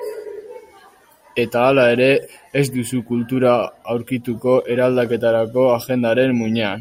Eta hala ere, ez duzu kultura aurkituko eraldaketarako agendaren muinean.